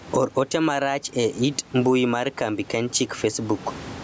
or ote marach e it mbui mar kambi kenchic facebook